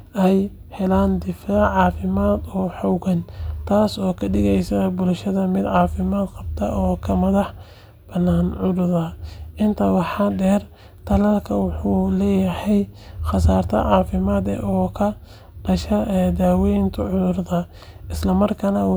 ay helaan difaac caafimaad oo xooggan, taasoo ka dhigaysa bulshada mid caafimaad qabta oo ka madax bannaan cudurada. Intaa waxaa dheer, talaalku wuxuu yareeyaa kharashka caafimaadka ee ka dhasha daaweynta cudurada, isla markaana